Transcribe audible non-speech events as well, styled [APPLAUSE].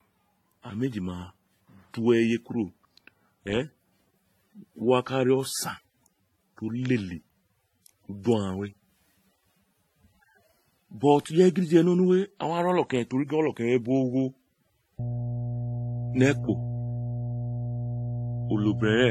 aghaan meji ma do eye kuro ee wo wa ka ri osaan bi o lele dido aghan we [UNINTELLIGIBLE] gidije ni onuwe a wa ri onokeren to ri onokeren we bi ogho [HESITATION] ni ekpo [HESITATION] onobiren ren